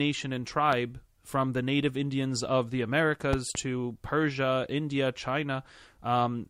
nation and tribe, from the native Indians of the Americas to Persia, India, China, um,